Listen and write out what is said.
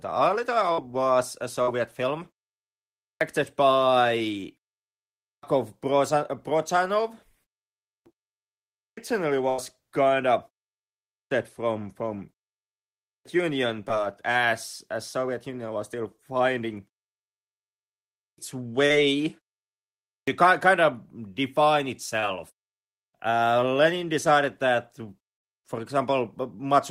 Aelita was a Soviet film directed by Yakov Protazanov, originally was kind of ousted from from Union, but as as Soviet Union was still finding its way to kind of define itself, uh, Lenin decided that for example, much